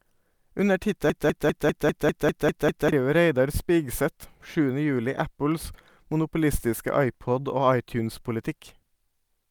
Under tittelen beskriver Reidar Spigseth sjuende juli Apples monopolistiske iPod- og iTunes-politikk.